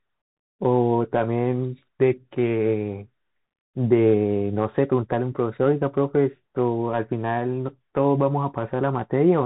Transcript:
O también de que de, no sé, preguntarle a un profesor, oiga, profe, esto, al final no- todos vamos a pasar la materia o